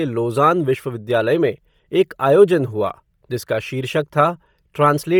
Lausanne विश्वविद्यालय में, एक आयोजन हुआ, जिसका शीर्षक था, ट्रांसलेटिंग